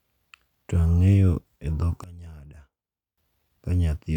to ang'eyo e dho Kanyada ka nyathi